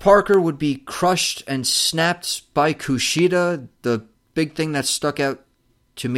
Parker would be crushed and snapped by Kushida. The big thing that stuck out to me